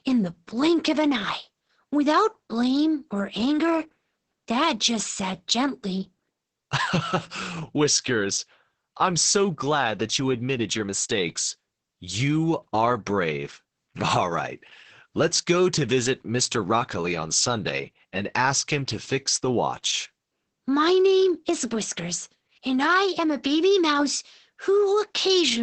in the blink of an eye. Without blame or anger, Dad just said gently. Whiskers, I'm so glad that you admitted your mistakes. You are brave. All right, let's go to visit Mr. Rockley on Sunday and ask him to fix the watch. My name is Whiskers, and I am a baby mouse who occasionally